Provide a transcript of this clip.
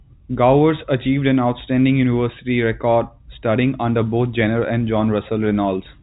Gowers achieved an outstanding university record, studying under both Jenner and John Russell Reynolds.